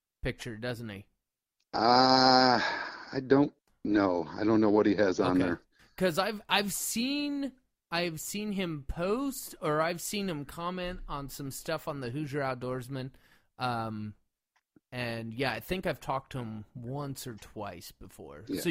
picture, doesn't he? Uh I don't know. I don't know what he has on okay. there because I've I've seen I've seen him post or I've seen him comment on some stuff on the Hoosier Outdoorsman. Um, and yeah, I think I've talked to him once or twice before. Yeah. So